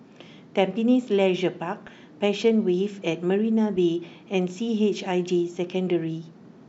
Tampines Leisure Park Passion Wave at Marina Bay and C H I J Secondary